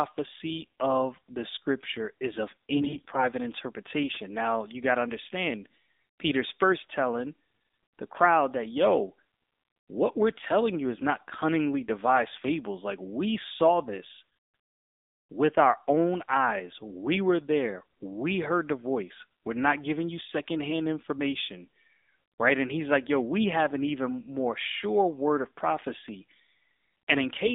prophecy of the scripture is of any private interpretation. Now you got to understand Peter's first telling the crowd that, yo, what we're telling you is not cunningly devised fables. Like, we saw this with our own eyes. We were there. We heard the voice. We're not giving you secondhand information. Right. And he's like, yo, we have an even more sure word of prophecy. And in case